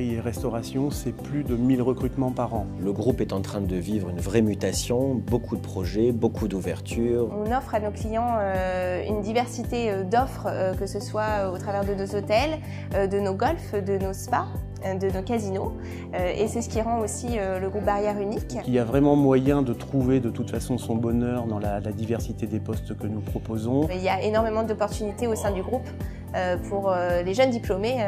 et restauration, c'est plus de 1000 recrutements par an. Le groupe est en train de vivre une vraie mutation, beaucoup de projets, beaucoup d'ouvertures. On offre à nos clients euh, une diversité euh, d'offres, euh, que ce soit au travers de nos hôtels, de nos golfs, de nos spas de nos casinos et c'est ce qui rend aussi le groupe Barrière unique. Il y a vraiment moyen de trouver de toute façon son bonheur dans la, la diversité des postes que nous proposons. Il y a énormément d'opportunités au sein du groupe euh, pour euh, les jeunes diplômés euh,